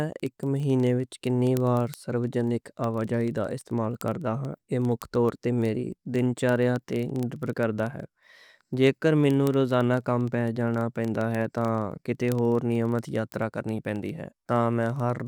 میں مہینے وچ کِنّی بار سرکاری آواجائی دا استعمال کردا ہاں۔ ایہ مک طور تے میری ضروریات تے نِربھر کردا ہے۔ جے مینوں روزانہ کم پہنچنا پئے تاں میں ہر